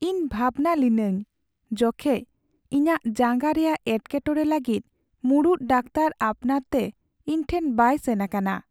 ᱤᱧ ᱵᱷᱟᱵᱽᱱᱟ ᱞᱤᱱᱟᱹᱧ ᱡᱚᱠᱷᱮᱡ ᱤᱧᱟᱹᱜ ᱡᱟᱝᱜᱟ ᱨᱮᱭᱟᱜ ᱮᱴᱠᱮᱴᱚᱬᱮ ᱞᱟᱹᱜᱤᱫ ᱢᱩᱲᱩᱫ ᱰᱟᱠᱛᱟᱨ ᱟᱯᱱᱟᱨ ᱛᱮ ᱤᱧ ᱴᱷᱮᱱ ᱵᱟᱭ ᱥᱮᱱ ᱟᱠᱟᱱᱟ ᱾